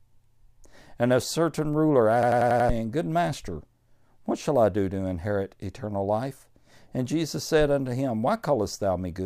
And a certain ruler asked saying, Good master, what shall I do to inherit eternal life? And Jesus said unto him, Why callest thou me